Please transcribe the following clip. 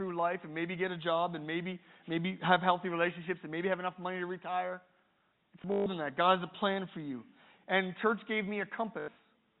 through life and maybe get a job and maybe, maybe have healthy relationships and maybe have enough money to retire. It's more than that. God has a plan for you. And church gave me a compass